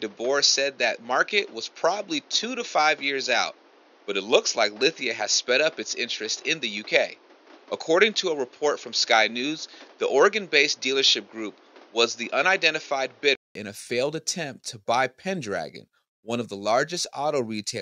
DeBoer said that market was probably two to five years out, but it looks like Lithia has sped up its interest in the UK. According to a report from Sky News, the Oregon based dealership group was the unidentified bidder in a failed attempt to buy Pendragon, one of the largest auto retailers